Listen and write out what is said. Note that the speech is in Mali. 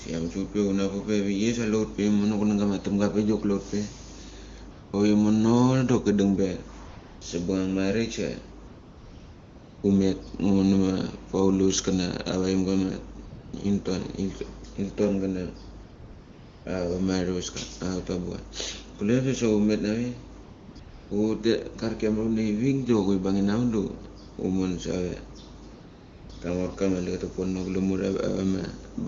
Sia mansa hut pea Vunapope avichei sa kule hut pe kunangatam gapik dok kule hut pe oimono doki dangbe chabang marik sa. Umet ngo ngunama, Paulus kana avaimga ma Into kana ava tumbucha kule sa humet nave, karki kiamaraut nave ivik, dok huribangi namek humon sema kamorka ma mali katak pono gelem hut avama